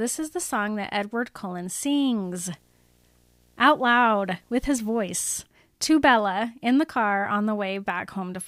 this is the song that Edward Cullen sings out loud with his voice to Bella in the car on the way back home to